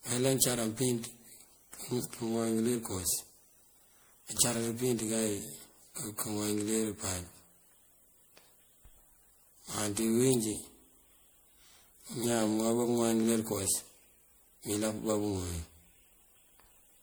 Mayëla amcar ampíinţ kaŋooy ngëler këwas, amcar kay ampíinţ kaŋooy ngëler páaj. Me dí uwínjí ñaan ŋooy bá këŋooy ngëler këwas mëyëlan pubá bëŋooy.